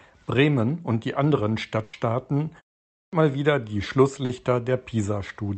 Bremen und die anderen Stadtstaaten mal wieder die Schlusslichter der PISA-Studie.